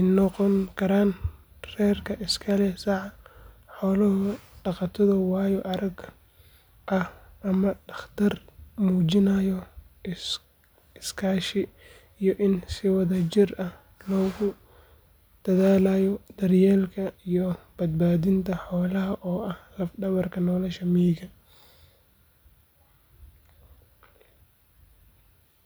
waa cunto qiimo badan